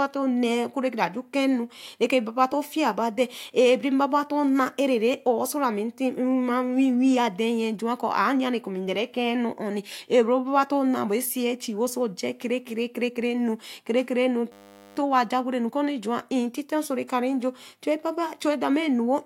tou nee oku ke kra ju okehuu reke bab to fii ba aden a’ ah’ be baba to naa ɛ-ra rami oso ami ti wii aden nyii ju kɔ̃ a yee kɔ̃ ma ndoru ɛkehuu oh ni robaba to naa be ɛsi ɛchi wo so cha ɛkere kere krekrenu ntowa cha ogoru nu kum ju intite oso ɛka-rejo chu babe chu demanu